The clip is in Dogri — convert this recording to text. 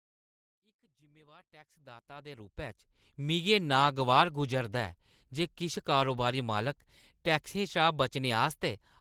इक जिम्मेवार टैक्सदाता दे रूपै च, मिगी एह् नागवार गुजरदा ऐ जे किश कारोबारी मालक टैक्सें शा बचने आस्तै